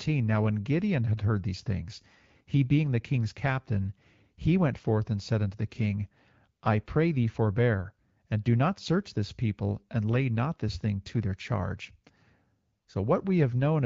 Now, when Gideon had heard these things, he being the king's captain, he went forth and said unto the king, I pray thee forbear and do not search this people, and lay not this thing to their charge. So, what we have known